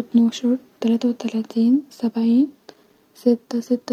زيرو-اتناشر-تلاته وتلاتين-سبعين-سته-سته-سته-واحد